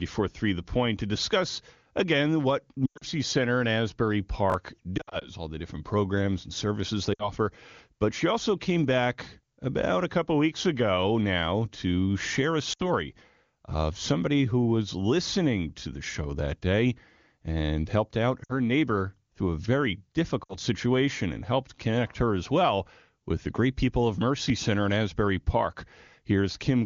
94.3 The Point to discuss again what Mercy Center and Asbury Park does, all the different programs and services they offer. But she also came back about a couple weeks ago now to share a story of somebody who was listening to the show that day and helped out neighbor through a very difficult situation and helped connect her as well with the great people of Mercy Center in Asbury Park. Here's Kim